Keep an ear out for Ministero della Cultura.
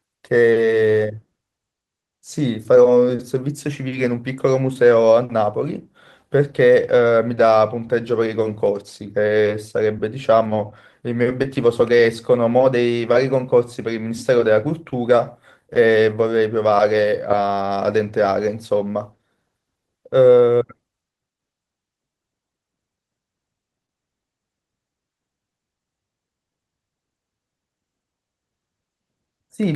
che sì, farò il servizio civile in un piccolo museo a Napoli perché eh, mi dà punteggio per i concorsi, che sarebbe, diciamo, il mio obiettivo. So che escono mo dei vari concorsi per il Ministero della Cultura e vorrei provare a- ad entrare, insomma. Eh, Sì,